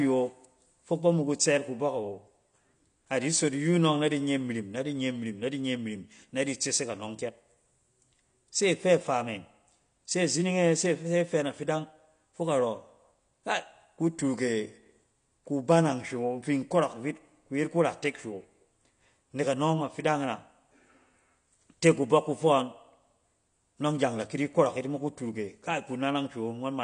ayo fok ba mi kutseet kubɔk awo. A di sot yuu nɔng na di nye mirim, na di nye mirim, na di nye mirim na di tsesek anɔng kyɛk. Se afɛ faa me se azining e, se-fe-fɛ na fidang fok arɔ ha! Kuturuk e kubanang hywe wo, in fin kɔrɔk vit, kuyet kuratek hywɛ wo. Nek anɔng, afidang in ate kubɔk kufɔɔn, nɔng gyang idaki di kɔrɔk yit mo kuturuk e kubanang hywɛ wo, in fin kɔrɔk vit, kuyet kuratek hywɛ wo. Nek anɔng, afidang in a te kubɔk kufɔɔn, nɔng gyang ida ki di kɔrɔk yit mo kuturuk e kai kunanang hywɛ wo, ngɔn mara